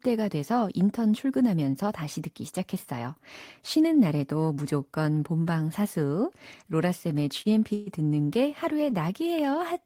20대가 돼서 인턴 출근하면서 다시 듣기 시작했어요. 쉬는 날에도 무조건 본방 사수. 로라쌤의 GMP 듣는 게 하루의 낙이에요.